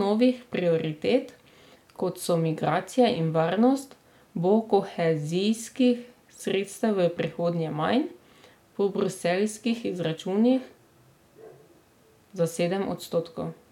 novih prioritet, kot so migracije in varnost, bo kohezijskih sredstev v prihodnje manj, po bruseljskih izračunih za sedem odstotkov.